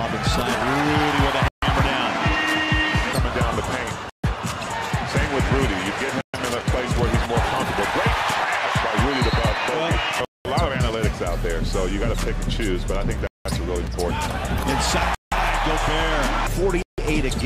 lob inside. Rudy with a hammer down. out there, so you got to pick and choose, but I think that's really important. Inside, Gobert. 48 a